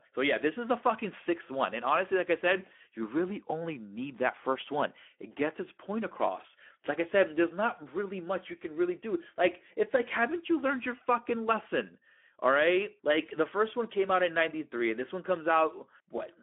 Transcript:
so yeah, this is the fucking sixth one. And honestly, like I said, you really only need that first one. It gets its point across. Like I said, there's not really much you can really do. Like it's like, haven't you learned your fucking lesson? All right. Like the first one came out in 93 and this one comes out, what,